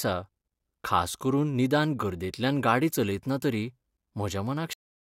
खास करून निदान गर्देंतल्यान गाडी चलयतना तरी म्हज्या मनाक शांती